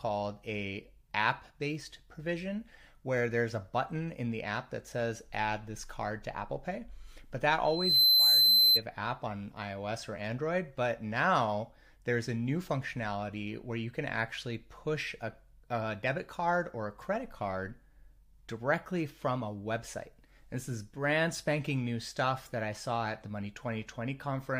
called a app-based provision, where there's a button in the app that says add this card to Apple Pay. But that always required a native app on iOS or Android. But now there's a new functionality where you can actually push a, a debit card or a credit card directly from a website. This is brand spanking new stuff that I saw at the Money 2020 conference,